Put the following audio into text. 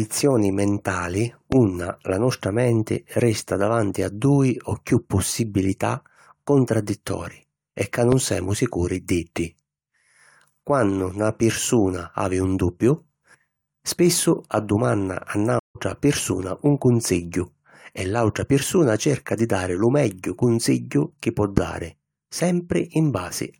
condizioni mentali unni la nostra menti resta davanti a dui o chiù possibilità contradittori e ca nun semu sicuri d’iddi. Quannu na pirsuna havi un dubbiu, spissu addumanna a n’àutra pirsuna un cunsigghiu e l’àutra pirsuna cerca di dari lu megghiu cunsigghiu chi po dari, sempri in basi